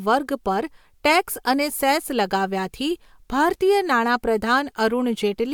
વર્ગ પર ટેક્સ અને સેસ લગાવ્યાથી ભારતીય નાણાં પ્રધાન અરુણ જેટલી